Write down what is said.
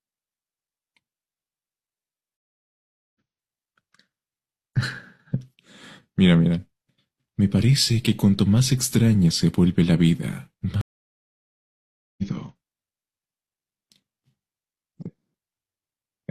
Mira, mira. Me parece que cuanto más extraña se vuelve la vida, más sentido.